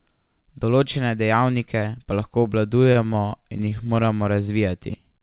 Določene dejavnike pa lahko obvladujemo in jih moramo razvijati.